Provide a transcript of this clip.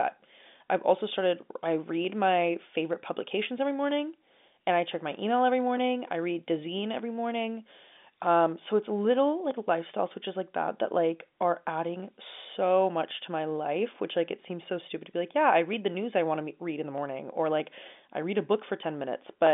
that. I've also started, I read my favorite publications every morning and I check my email every morning. I read Dezeen every morning. Um, so it's little like lifestyle switches like that that like are adding so much to my life, which like it seems so stupid to be like, yeah, I read the news I want to me- read in the morning, or like I read a book for 10 minutes. But